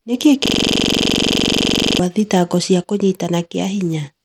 Nĩkĩ gwa thitango cia ũnyitani kĩahinya?